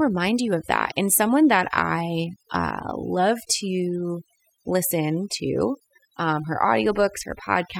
remind you of that. And someone that I uh, love to listen to, um, her audiobooks, her podcast,